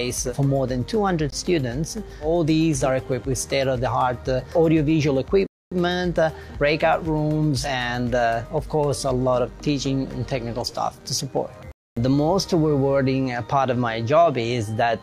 for more than 200 students. All these are equipped with state-of-the-art uh, audiovisual equipment, uh, breakout rooms, and uh, of course, a lot of teaching and technical stuff to support. The most rewarding part of my job is that